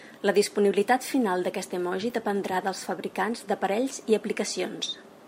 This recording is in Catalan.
La disponibilitat final d'aquest emoji dependrà dels fabricants d'aparells i aplicacions.